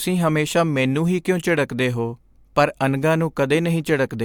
ਤੁਸੀਂ ਹਮੇਸ਼ਾ ਮੈਨੂੰ ਹੀ ਕਿਉਂ ਝਿੜਕਦੇ ਹੋ ਪਰ ਅਨਘਾ ਨੂੰ ਕਦੇ ਨਹੀਂ ਝਿੜਕਦੇ?